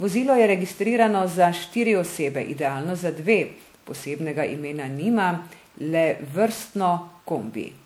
Vozilo je registrirano za štiri osebe, idealno za dve, posebnega imena nima, le vrstno, kombi.